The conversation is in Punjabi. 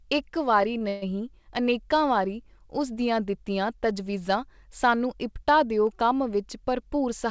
ਇਕ ਵਾਰੀ ਨਹੀਂ ਅਨੇਕਾਂ ਵਾਰੀ ਉਸ ਦੀਆਂ ਦਿੱਤੀਆਂ ਤਜਵੀਜ਼ਾਂ ਸਾਨੂੰ ਇਪਟਾ ਦਿਓ ਕੰਮ ਵਿਚ ਭਰਪੂਰ